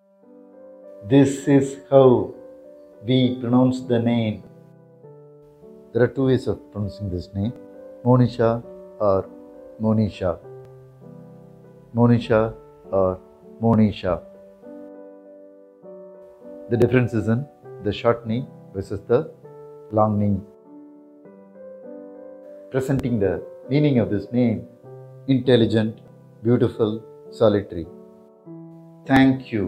This is how we pronounce the name. There are two ways of pronouncing this name Monisha or Monisha. Monisha or Monisha. The difference is in the short name versus the long name. Presenting the meaning of this name intelligent, beautiful, solitary. Thank you.